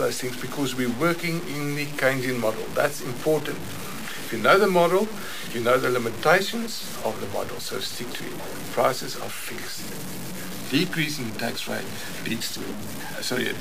those things because we're working in the Keynesian model. That's important. If you know the model, you know the limitations of the model, so stick to it. Prices are fixed. Decrease in tax rate leads to a uh, sorry, an